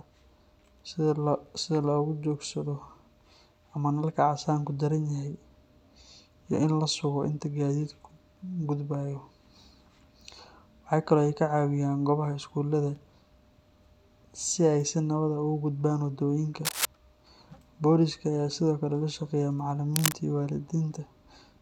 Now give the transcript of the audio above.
sida lagu joogsado marka nalka casaanku daaran yahay, iyo in la sugo inta gaadiidku gudbayo. Waxa kale oo ay ka caawiyaan goobaha iskuulada si ay si nabad ah ugu gudbaan waddooyinka. Boliska ayaa sidoo kale la shaqeeya macalimiinta iyo waalidiinta